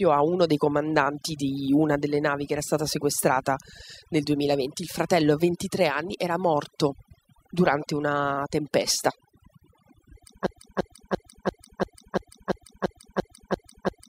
a uno dei comandanti di una delle navi che era stata sequestrata nel 2020. Il fratello a 23 anni era morto durante una tempesta.